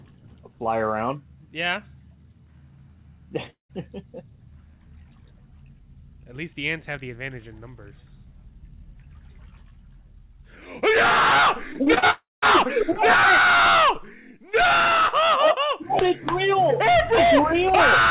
Fly around? Yeah. At least the ants have the advantage in numbers.